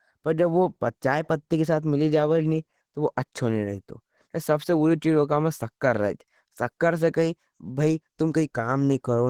पर जब वो चाय पत्ती के साथ मिल जावे नी। तो वो अछो नी रहतो। सबसे बुरी चीज को नाम हे शक्कर, बीई तुम इतना ना करो